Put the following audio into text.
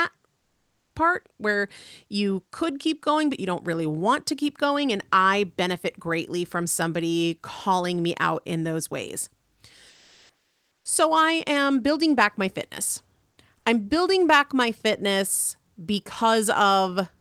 part where you could keep going, but you don't really want to keep going. And I benefit greatly from somebody calling me out in those ways. So I am building back my fitness. I'm building back my fitness because of